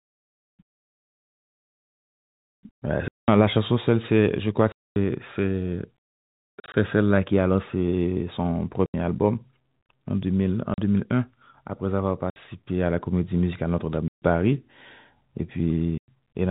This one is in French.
Ouais, c'est- ah, la chanson seule, c'est, je crois que c'est, c'est C'est celle-là qui a lancé son premier album en 2000, en 2001, après avoir participé à la comédie musicale Notre-Dame Paris. Et puis, elle